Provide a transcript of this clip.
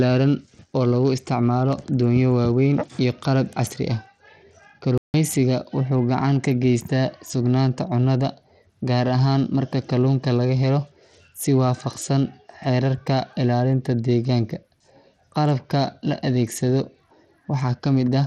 ballaaran oo lagu isticmaalo doonyo waaweyn iyo qalab casri ah. Kalluumeysiga wuxuu gacan ka geystaa sugnaanta cunnada, gaar ahaan marka kalluunka laga helo si waafaqsan xeerarka ilaalinta deegaanka. Qalabka la adeegsado waxaa ka mid ah